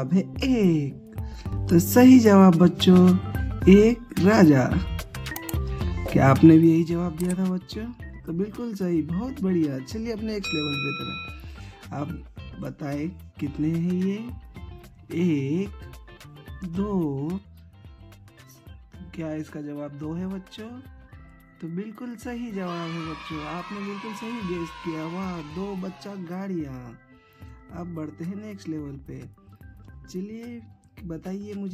है एक तो सही जवाब बच्चों एक राजा क्या आपने भी यही जवाब दिया था बच्चों तो बिल्कुल सही बहुत बढ़िया चलिए अपने एक लेवल पे तरफ आप बताएं कितने हैं ये एक दो क्या इसका जवाब दो है बच्चों तो बिल्कुल सही जवाब है बच्चों आपने बिल्कुल सही गेस किया वाह दो बच्चा गाड़ियाँ अब बढ़ते हैं नेक्स्ट लेवल पे चलिए बताइए मुझे